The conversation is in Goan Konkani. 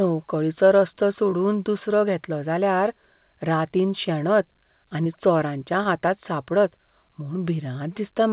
संवकळीचो रस्तो सोडून दुसरो घेतलो जाल्यार रातीन शेणत आनी चोरांच्या हातांत सापडत म्हूण भिरांत दिसता